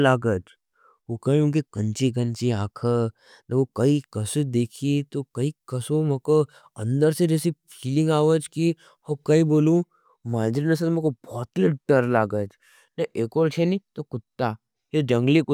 लागाज। वो कही हूँ कि कंची-कंची आख, नहीं वो कई कसव देखी, तो कई कसव मैंका अंदर से जैसे फिलिंग आओज कि हो कही बोलू, मांजी नाथ से मैंका बहुत डर लागाज। कुट्टा, जंगली